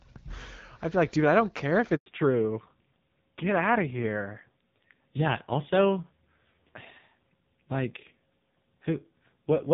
I'd be like, dude, I don't care if it's true. Get out of here. Yeah. Also, like, who? What?